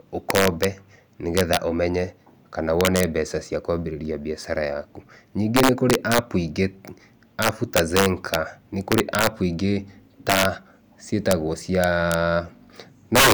ũkombe nĩgetha ũmenye kana wone mbeca cia kwambĩrĩria biacara yaku. Nyingĩ nĩ kũrĩ appu ingĩ. Appu ta Zenka, nĩ kũrĩ appu ingĩ ta ciĩtagwo cia. No